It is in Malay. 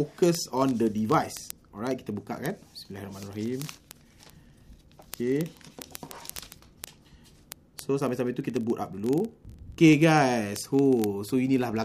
fokus on the device. Alright, kita buka kan. Bismillahirrahmanirrahim. Okay. So, sampai-sampai tu kita boot up dulu. Okay guys, ho. so inilah